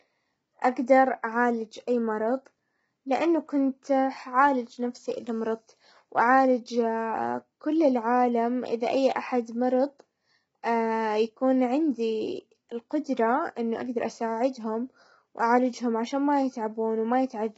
اقدر اعالج اي مرض، لانه كنت حعالج نفسي اذا مرضت واعالج كل العالم، اذا اي احد مرض يكون عندي القدرة انه اقدر اساعدهم واعالجهم عشان ما يتعبون وما